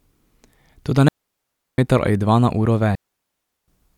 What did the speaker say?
Toda kilometer ali dva na uro več.